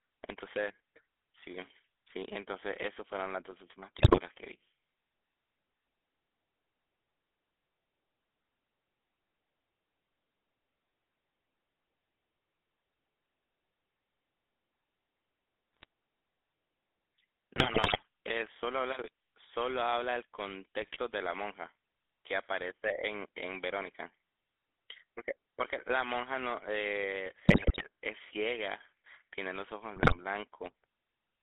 Entonces, sí, sí, entonces esas fueron las dos últimas películas que vi. No, no, no, eh, solo habla, solo habla el contexto de la monja que aparece en, en Verónica. Porque, porque la monja no eh, eh, es ciega, tiene los ojos en blanco